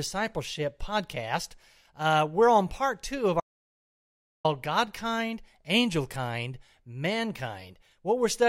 Discipleship Podcast. Uh, we're on part two of called "God Kind, Angel Kind, Mankind. What we're